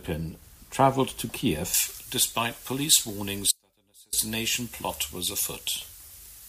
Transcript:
traveled to Kiev, despite police warnings assassination plot was afoot.